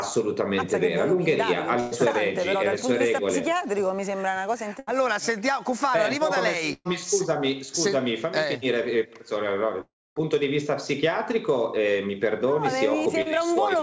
assolutamente vera. L'Ungheria ha le sue leggi ha dal punto di psichiatrico mi sembra una cosa interessante. Allora, sentiamo, Cuffaro, eh, arrivo da lei. No, mi, scusami, scusami, se, fammi eh. finire, eh, allora, punto di vista psichiatrico, eh, mi perdono Commissione si occupi Mi sembra un volo